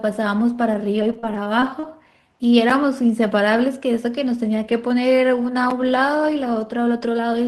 pasábamos para arriba y para abajo y éramos inseparables, que eso que nos tenía que poner una a un lado y la otra al otro lado del